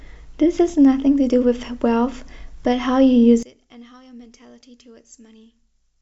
this has nothing to do with wealth but how you use it and how your mentality towards money